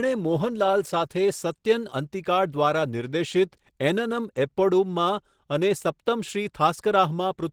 તેણે મોહનલાલ સાથે સત્યન અંતિકાડ દ્વારા નિર્દેશિત 'એનનમ એપ્પોડુમ' માં અને 'સપ્તમશ્રી થાસ્કરાહ' માં